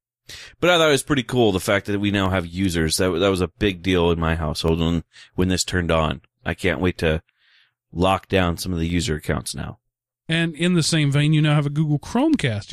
But I thought it was pretty cool the fact that we now have users. That that was a big deal in my household when when this turned on. I can't wait to lock down some of the user accounts now. And in the same vein, you now have a Google Chromecast